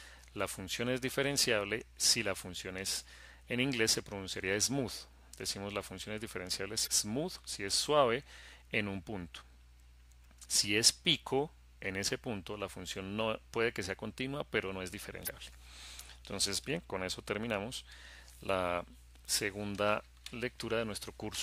la función es diferenciable si la función es, en inglés se pronunciaría smooth. Decimos la función es diferenciable si smooth, si es suave, en un punto. Si es pico, en ese punto la función no puede que sea continua, pero no es diferenciable. Entonces, bien, con eso terminamos la segunda lectura de nuestro curso